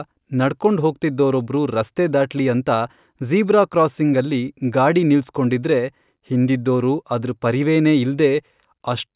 ನಡ್ಕೊಂಡ್ ಹೋಗ್ತಿದ್ದೋರೊಬ್ರು ರಸ್ತೆ ದಾಟ್ಲಿ ಅಂತ ಜೀಬ್ರಾ ಕ್ರಾಸಿಂಗಲ್ಲಿ ಗಾಡಿ ನಿಲ್ಸ್ಕೊಂಡಿದ್ರೆ ಹಿಂದಿದ್ದೋರು ಅದ್ರ್ ಪರಿವೆನೇ ಇಲ್ದೇ ಅಷ್ಟೊಂದ್